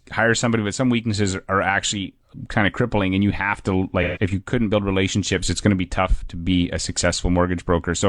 hire somebody, but some weaknesses are actually kind of crippling. And you have to, like, if you couldn't build relationships, it's going to be tough to be a successful mortgage broker. So,